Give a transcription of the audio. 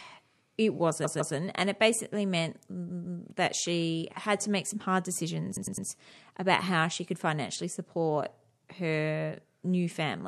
it wasn't. And it basically meant that she had to make some hard decisions about how she could financially support her new family.